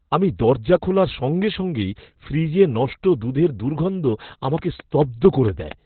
আমি দরজা খোলার সঙ্গে সঙ্গেই ফ্রিজে নষ্ট দুধের দুর্গন্ধ আমাকে স্তব্ধ করে দেয়।